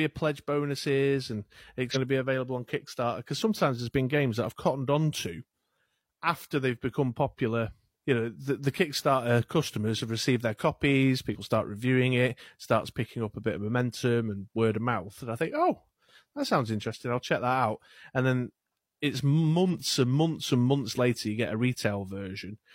your pledge bonuses and exclusive expansions only ever going to be available on Kickstarter. Because sometimes there's been games that I've cottoned onto after they've become popular you know the, the, Kickstarter customers have received their copies. People start reviewing it, starts picking up a bit of momentum and word of mouth. And I think, oh, that sounds interesting. I'll check that out. And then it's months and months and months later you get a retail version,